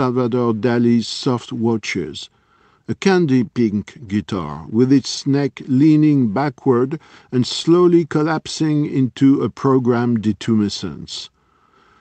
Salvador Dali's soft watches. A candy pink guitar, with its neck leaning backward and slowly collapsing into a programmed detumescence.